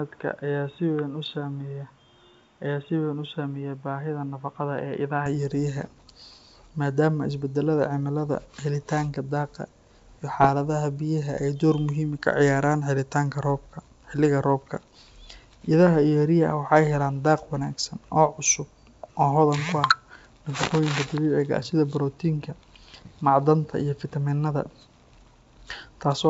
sanadka ayaa si weyn u saameeya baahida nafaqada ee idaha iyo riyaha, maadaama isbeddelada cimilada, helitaanka daaqa, iyo xaaladaha biyaha ay door muhiim ah ka ciyaaraan. Xilliga roobka, idaha iyo riyaha waxay helaan daaq wanaagsan oo cusub oo hodan ku ah nafaqooyinka dabiiciga ah sida borotiinka, macdanta iyo fiitamiinnada, taasoo